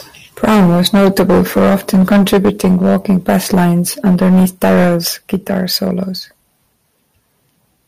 Brown was notable for often contributing walking basslines underneath Darrell's guitar solos.